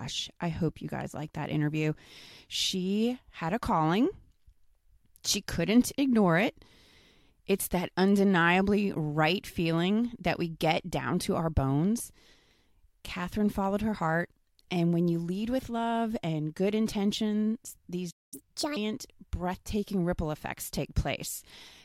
gosh, I hope you guys like that interview. She had a calling. She couldn't ignore it. It's that undeniably right feeling that we get down to our bones. Kathryn followed her heart. And when you lead with love and good intentions, these giant, breathtaking ripple effects take place.